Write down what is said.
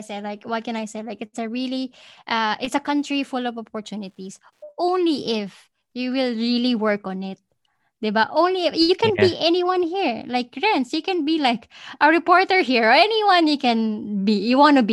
say like what can i say like it's a really uh, it's a country full of opportunities only if you will really work on it but only if, you can yeah. be anyone here like Renz you can be like a reporter here or anyone you can be you want to